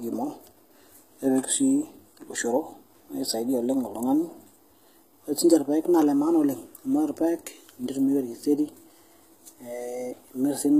mokimo kepiki sii oloshoro naa kisaidia oleng oltung'ani ore siininche irpaek naa ile maana oleng amu ore irpayek ninche etumieki orkeseri ee imirr sii